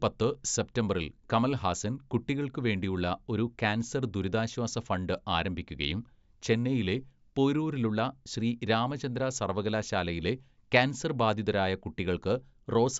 പത്ത്‌ സെപ്റ്റംബറിൽ കമൽഹാസൻ കുട്ടികൾക്കുവേണ്ടിയുള്ള ഒരു കാൻസർ ദുരിതാശ്വാസ ഫണ്ട് ആരംഭിക്കുകയും ചെന്നൈയിലെ പോരൂരിലുള്ള ശ്രീ രാമചന്ദ്ര സർവകലാശാലയിലെ കാൻസർബാധിതരായ കുട്ടികൾക്ക്